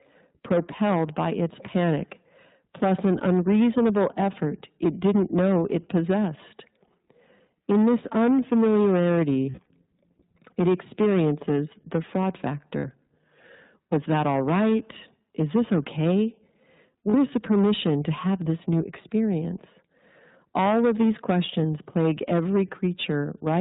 propelled by its panic, plus an unreasonable effort it didn't know it possessed. In this unfamiliarity, it experiences the fraud factor. Was that all right? Is this okay? Where's the permission to have this new experience? All of these questions plague every creature right